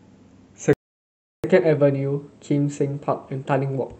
Second Avenue Kim Seng Park and Tanglin Walk